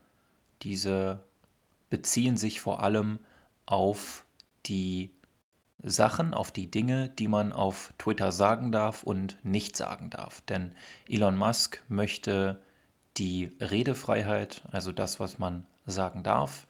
diese beziehen sich vor allem auf die Sachen, auf die Dinge, die man auf Twitter sagen darf und nicht sagen darf. Denn Elon Musk möchte die Redefreiheit, also das, was man sagen darf,